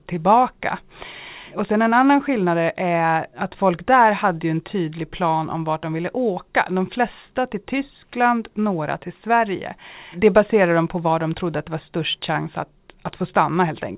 tillbaka. Och sen en annan skillnad är att folk där hade ju en tydlig plan om vart de ville åka. De flesta till Tyskland, några till Sverige. Det baserar de på var de trodde att det var störst chans att, att få stanna helt